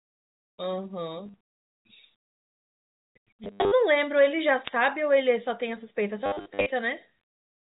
Aham. Eu não lembro, ele já sabe ou ele só tem a suspeita? Só suspeita, né?